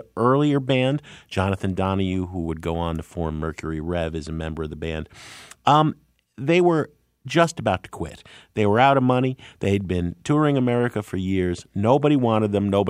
earlier band. Jonathan Donahue, who would go on to form Mercury Rev, is a member of the band. Um, they were just about to quit. They were out of money. They had been touring America for years. Nobody wanted them. Nobody